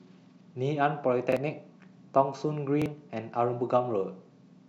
Ngee Ann Polytechnic Thong Soon Green and Arumugam Road